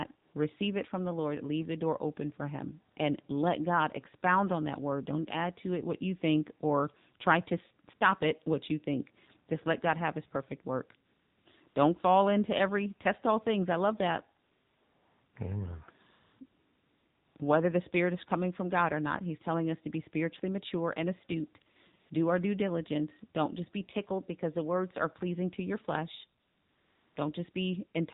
receive it from the Lord, leave the door open for Him, and let God expound on that word. Don't add to it what you think or try to stop it what you think. Just let God have His perfect work. Don't fall into every test all things. I love that. Amen. Whether the spirit is coming from God or not, He's telling us to be spiritually mature and astute do our due diligence. Don't just be tickled because the words are pleasing to your flesh. Don't just be